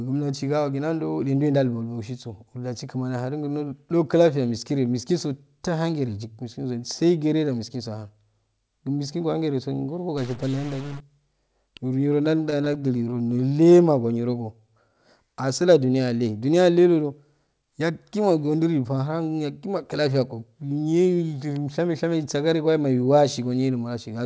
gamnati gi gahiga nan jo gi jaye balbogsiso uro jasi kmani ahadi grnoju ja clafiya miskireyo miskinso tahan gere yik miskinso sai gere jo miskinso ahan mo miskinso ahangereso gorogashebal ya he juwalieh nro nirojanja jajilijo nolema gonirogo asila juniya ale lo ju yakkima unjiriju farahan yakki ma clakiya ko neyyi shome shame sagaregamal llwashi goniyi jo iwashi